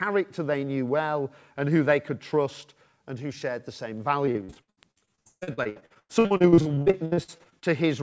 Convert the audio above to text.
character they knew well and who they could trust and who shared the same values. Thirdly, someone who was a witness to his